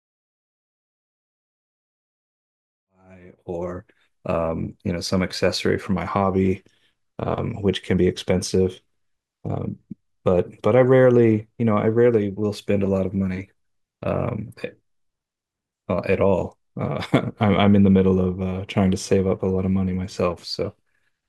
money, and maybe I'll look for a new video game to buy or, um, you know, some accessory for my hobby, um, which can be expensive. Um, but but I rarely, you know, I rarely will spend a lot of money um, at, uh, at all. Uh, I'm I'm in the middle of uh, trying to save up a lot of money myself. So